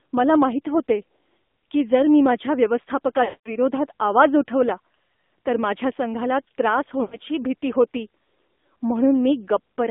मला माहीत होते की जर मी माझ्या व्यवस्थापकाच्या विरोधात आवाज उठवला तर माझ्या संघाला त्रास होण्याची भीती होती, म्हणून मी गप्प